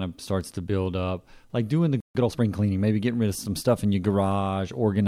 of starts to build up, like doing the good old spring cleaning, maybe getting rid of some stuff in your garage,